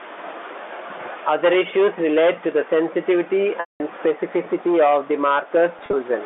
Other issues relate to the sensitivity and specificity of the markers chosen.